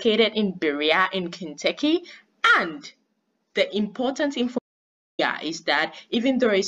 located in Berea in Kentucky and the important information here is that even though it's